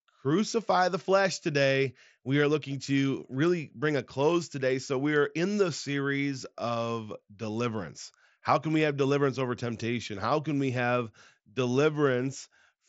crucify the flesh today. We are looking to really bring a close today. So we are in the series of deliverance. How can we have deliverance over temptation? How can we have deliverance